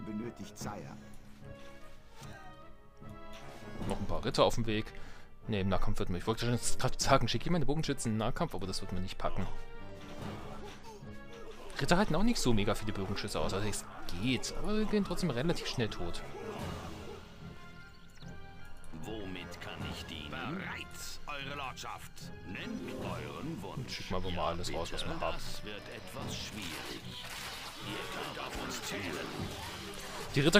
benötigt, Sire. Noch ein paar Ritter auf dem Weg. Ne, im Nahkampf wird man. Ich wollte schon gerade sagen, schick jemand meine Bogenschützen in den Nahkampf, aber das wird man nicht packen. Ritter halten auch nicht so mega viele Bögenschüsse aus. Also es geht, aber wir gehen trotzdem relativ schnell tot. Womit kann ich dienen? Bereits, eure Lordschaft. Nennt euren Wunsch. Schick mal, mal alles raus, was wir haben. Das wird etwas schwierig. Ihr könnt auf uns zählen. Die Ritter